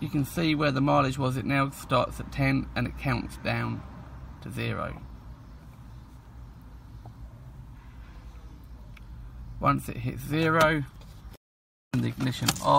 You can see where the mileage was. It now starts at 10 and it counts down to zero. Once it hits zero, turn the ignition